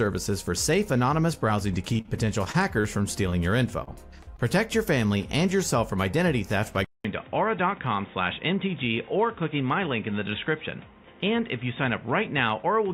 services for safe anonymous browsing to keep potential hackers from stealing your info. Protect your family and yourself from identity theft by going to aura.com/mtg or clicking my link in the description. And if you sign up right now, Aura will give you a